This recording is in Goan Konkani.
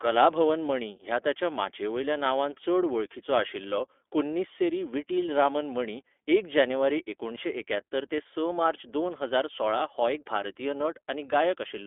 कलाभवन मणी ह्या ताच्या माचयेवेल्या नांवान चड वळखीचो आशिल्लो कुन्निस्सेरी वीटिल रामन मणी एक जानेवारी एकुणशे एक्यात्तर ते स मार्च दोन हजार सोळा हो एक भारतीय नट आनी गायक आशिल्लो.